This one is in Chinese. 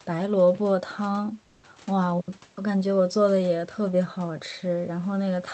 白萝卜汤，哇，我我感觉我做的也特别好吃，然后那个